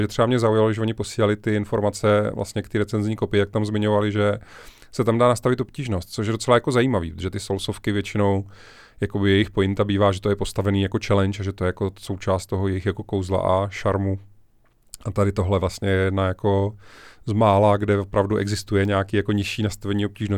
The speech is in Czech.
že třeba mě zaujalo, že oni posílali ty informace vlastně k té recenzní kopii, jak tam zmiňovali, že se tam dá nastavit obtížnost, což je docela jako zajímavý, že ty solsovky většinou jakoby jejich pointa bývá, že to je postavený jako challenge, že to je jako součást toho jejich jako kouzla a šarmu a tady tohle vlastně je jedna jako z mála, kde opravdu existuje nějaký jako nižší nastavení obtížnosti,